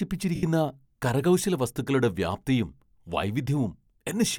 പ്രദർശിപ്പിച്ചിരിക്കുന്ന കരകൗശല വസ്തുക്കളുടെ വ്യാപ്തിയും, വൈവിധ്യവും എന്നെ